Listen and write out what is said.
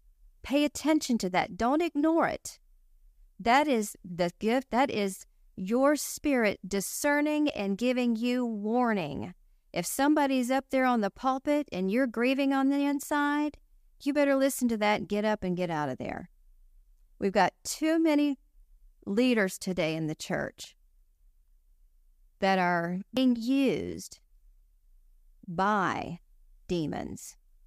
Pay attention to that. Don't ignore it. That is the gift. That is your spirit discerning and giving you warning. If somebody's up there on the pulpit and you're grieving on the inside, you better listen to that and get up and get out of there. We've got too many leaders today in the church that are being used by demons